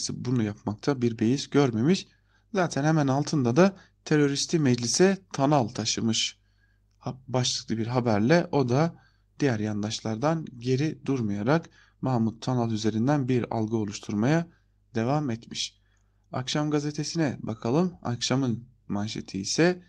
bunu yapmakta bir beis görmemiş. Zaten hemen altında da teröristi meclise Tanal taşımış başlıklı bir haberle o da diğer yandaşlardan geri durmayarak Mahmut Tanal üzerinden bir algı oluşturmaya devam etmiş. Akşam gazetesine bakalım. Akşamın manşeti ise